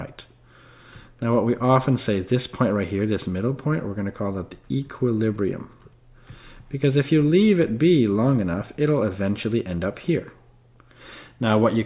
right. Now what we often say is this point right here, this middle point, we're going to call that the equilibrium. Because if you leave it be long enough, it'll eventually end up here. Now what you